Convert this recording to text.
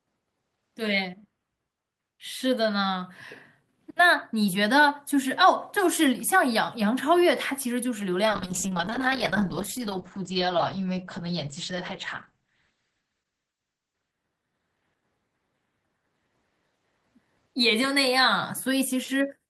对，是的呢。那你觉得就是哦，就是像杨杨超越，她其实就是流量明星嘛，但她演的很多戏都扑街了，因为可能演技实在太差。也就那样。所以其实，